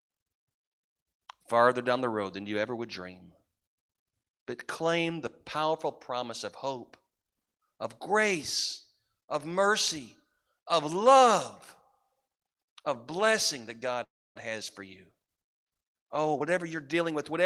farther down the road than you ever would dream. But claim the powerful promise of hope, of grace of mercy, of love, of blessing that God has for you. Oh, whatever you're dealing with, whatever